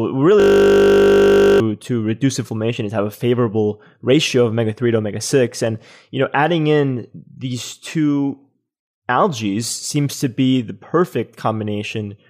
Really, to, to reduce inflammation is have a favorable ratio of omega 3 to omega 6. And, you know, adding in these two algae seems to be the perfect combination